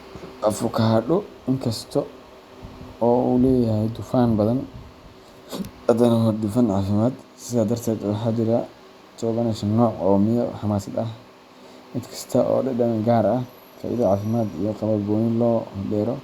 avocado, inkasta oo uu leeyahay dufan badan, haddana waa dufan caafimaad. Sidaa darteed, waxaa jira tobaneeyo nooc oo midho xamasaad ah, mid kasta oo leh dhadhan gaar ah, faa’iido caafimaad, iyo qaab gooni ah oo loo beero